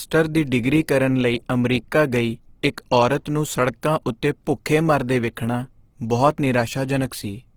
Master ਦੀ degree ਕਰਨ ਲਈ ਅਮਰੀਕਾ ਗਈ ਇੱਕ ਔਰਤ ਨੂੰ ਸੜਕਾਂ ਉੱਤੇ ਭੁੱਖੇ ਮਰਦੇ ਵੇਖਣਾ ਬਹੁਤ ਨਿਰਾਸ਼ਾਜਨਕ ਸੀ।